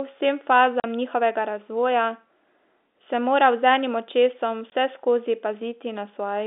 vsem fazam njihovega razvoja, sem moral z enim očesom vseskozi paziti na svoje